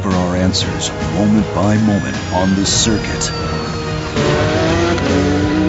our answers moment by moment on this circuit.